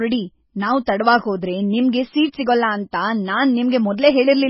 ಹೊರ್ಡಿ! ನಾವ್ ತಡವಾಗ್ ಹೋದ್ರೆ ನಮ್ಗೆ ಸೀಟ್ ಸಿಗೋಲ್ಲ ಅಂತ ನಾನ್ ನಿಮ್ಗೆ ಮೊದ್ಲೇ ಹೇಳಿರ್ಲಿಲ್ವಾ!